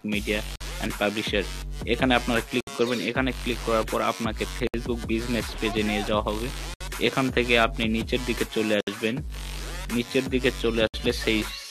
media and publisher এখানে আপনারা click করবেন এখানে ক্লিক করার পর আপনাকে ফেসবুক বিজনেস পেজে নিয়ে যাওয়া হবে এখান থেকে আপনি নিচের দিকে চলে আসবেন নিচের দিকে চলে আসলে সেই